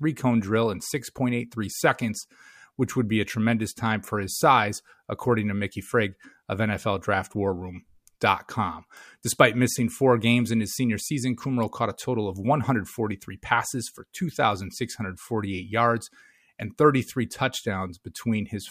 three cone drill in 6.83 seconds, which would be a tremendous time for his size, according to Mickey Frigg of NFLDraftWarRoom.com. Despite missing four games in his senior season, Kumerow caught a total of 143 passes for 2,648 yards and 33 touchdowns between his